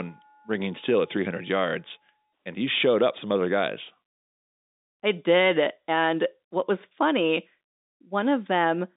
ringing still at 300 yards and you showed up some other guys. I did. And what was funny, one of them